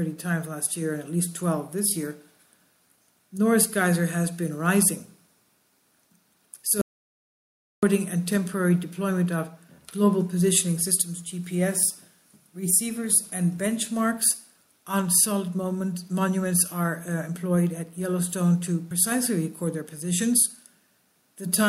times last year and at least 12 this year, Norris Geyser has been rising. So recording and temporary deployment of global positioning systems GPS receivers and benchmarks on solid moment, monuments are uh, employed at Yellowstone to precisely record their positions. The time